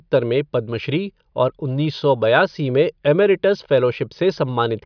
चौहत्तर में पद्मश्री और उन्नीस सौ बयासी में एमेरिटस फ़ेलोशिप से सम्मानित